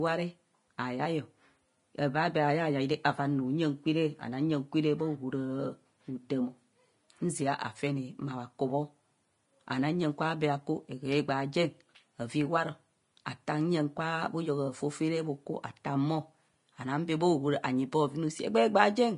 iwa re ayai o. avaa baa yayai anuu huyeng kwe o. anaa nye kware bha ohora odam nzia afene a kubo ana nang nye kwa adee ku egbee hegbee ajen avaa iwaro ataang huyeng kwa bhu họhọr aafoo fere bhu kuo ataang bho anang bee bha ahora anyi bee bhovenaoshi egbee hegbee ajen